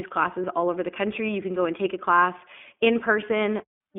classes all over the country. You can go and take a class in person. You